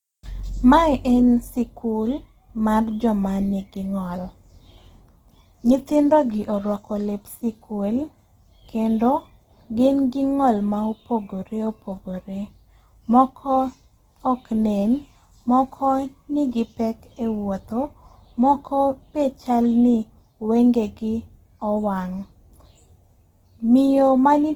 Mae en sikul mag joma nigi ng'ol. Nyithindogi orwako lep sikul kendo gin gi ng'ol ma opogore opogore. Moko ok nen, moko nigi pek ewuotho, moko be chalni wengegi owang'.Miyo